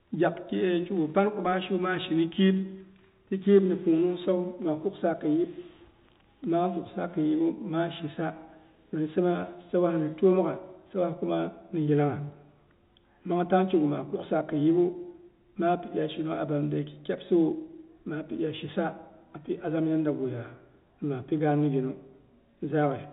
gyakkigu pan komishiwu, maa shini kɨib, kɨib ni pungnung san. Maa kuka kin yip, maa kuksa kin yipbu man shisa, don sima sauwa ni twomokgha sauwa kuma ni yilangha, mang tang kigu maa kuksa kɨn yiɓu, maa pi iya shinung abinide ki kyabsiwu, maa pi iya shisa api azam yanda guya maapi gaan miginu zaghe.